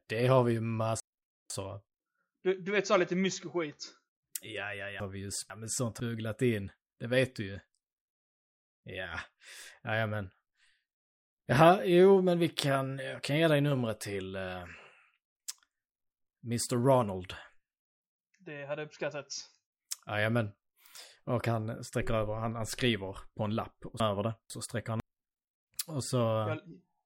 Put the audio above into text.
det har vi ju massor av. Du, du vet så lite mysko skit. Ja, ja, ja, men sånt har vi ju spuglat in. Det vet du ju. Ja, ja men. Jaha, jo, men vi kan, jag kan ge dig numret till uh, eh, Mr. Ronald. Det hade uppskattats. Jajamän. Och han sträcker över, han, han skriver på en lapp och så sträcker han över det. Och så... Jag